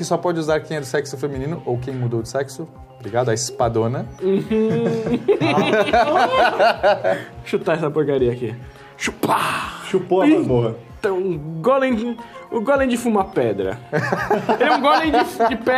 só pode usar quem é do sexo feminino ou quem mudou de sexo. Obrigado, a espadona. Chutar essa porcaria aqui. Chupar! Chupou a masmorra. Então, um golem, o golem de fumar pedra. ele é um golem de, de